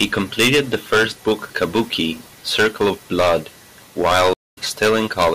completed the first book, "Kabuki: Circle of Blood", while still in